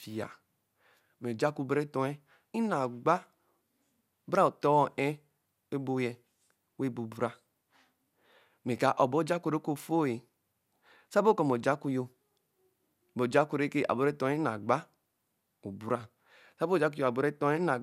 fifia. Ojaku bɔru ɛtoe nne agba bara otaa o-e eboye, wɛ rɛ bubura. Mɛ eka a-ɔbɔ ojaku nẹ ofo-e. Sabe koo ojaku yo bɛ ojaku nɛkẹ aboru ɛtoe nne agba, obura, sabe abɔru ɛtoe nnɛ